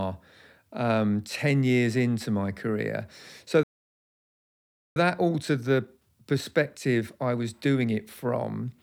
Um, 10 years into my career. So that altered the perspective I was doing it from